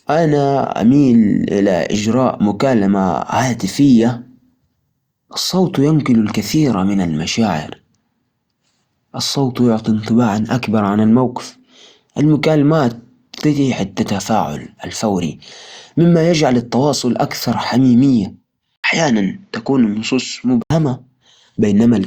أنا أفضل أرسل رسالة نصيه. ليش؟ لأنها تعطي لي وقت أختار كلماتي وأفكر في ردودي. المكالمات الهايفيه أحياناً تكون ضاغطة. لازم أرد بسرعة وأكون مركز. الرسائل تخلي التواصل أسهل وأخف. خاصةً إذا كان في